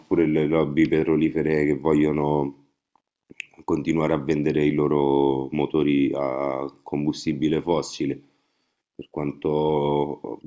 oppure le lobby petrolifere che vogliono continuare a vendere i loro motori a combustibile fossile, per quanto